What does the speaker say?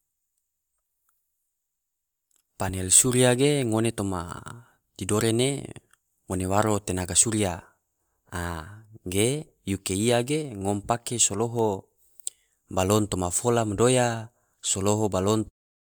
Panel surya ge ngne toma tidore ne ngone waro tenaga surya, age yuke iya ge ngom pake so loho balon toma fola madoya, so loho balon toma linga,